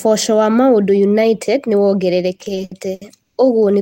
ũboco wa Maũndũ United nĩ wongererekete, ũguo nĩ